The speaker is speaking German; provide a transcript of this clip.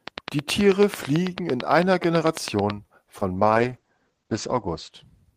Die Tiere fliegen in einer Generation von Mai bis August.